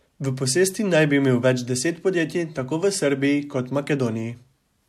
V posesti naj bi imel več deset podjetij tako v Srbiji kot Makedoniji.